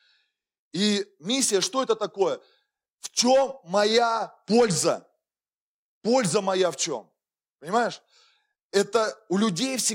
И миссия, что это такое? В чем моя польза? Польза моя в чем? Понимаешь? Это у людей